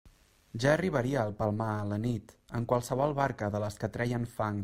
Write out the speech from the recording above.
Ja arribaria al Palmar a la nit en qualsevol barca de les que treien fang